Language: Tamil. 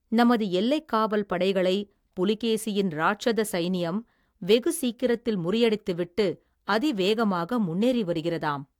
நமது எல்லைக் காவல் படைகளைப், புலிகேசியின் ராட்சத சைனியம், வெகு சீக்கிரத்தில் முறியடித்து விட்டு, அதிவேகமாக முன்னேறி வருகிறதாம்.